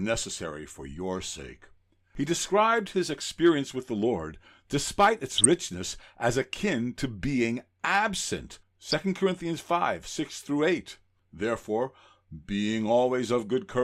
necessary for your sake. He described his experience with the Lord, despite its richness, as akin to being absent. 2 Corinthians 5, 6 through 8. Therefore, being always of good